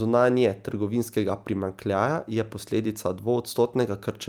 zunanjetrgovinskega primanjkljaja je posledica dvoodstotnega krčenja